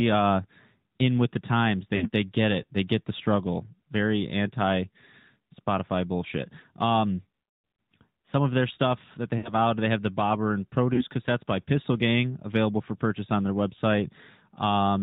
uh, in with the times. They, they get it, they get the struggle. Very anti Spotify bullshit. Um, some of their stuff that they out, they have the Bobber and Produce cassettes by Pistol Gang available for purchase on their website. Um,